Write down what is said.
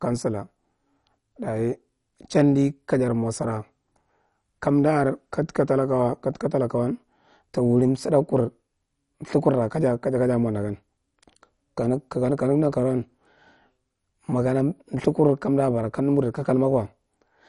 kansala. Dayi chandi kajar mwa sara ka ando aran, katkatalakawa kat, katalata wan ta wuri msidākuran, mlha kurra kaja kandad nankanoan, makana mlthid kuran kamda bara, kamda mardikalkal makwa,